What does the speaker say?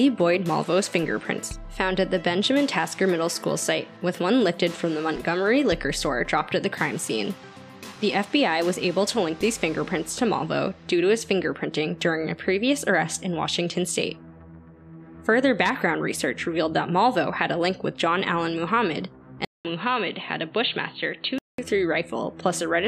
Boyd Malvo's fingerprints, found at the Benjamin Tasker Middle School site, with one lifted from the Montgomery liquor store dropped at the crime scene. The FBI was able to link these fingerprints to Malvo due to his fingerprinting during a previous arrest in Washington state. Further background research revealed that Malvo had a link with John Allen Muhammad, and that Muhammad had a Bushmaster 223 rifle plus a